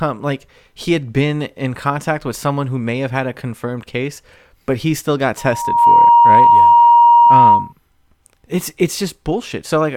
come like he had been in contact with someone who may have had a confirmed case, but he still got tested for it. Right. Yeah. Um, it's it's just bullshit. So like,